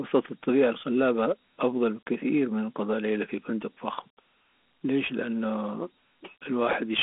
وسط الطبيعة الخلابة أفضل بكثير من قضاء ليلة في فندق فخم. ليش؟ لأنه الواحد يشم